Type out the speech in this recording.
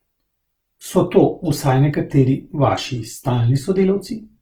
So to, vsaj nekateri, vaši stalni sodelavci?